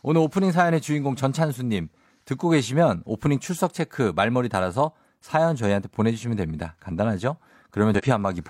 오늘 오프닝 사연의 주인공 전찬수님 듣고 계시면 오프닝 출석 체크 말머리 달아서 사연 저희한테 보내주시면 됩니다. 간단하죠? 그러면 두피 안마기